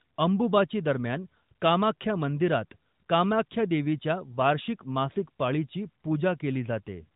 अंबुबाची दरम्यान कामाख्या मंदिरात, कामाख्या देवीच्या वार्षिक मासिक पाळीची पूजा केली जाते.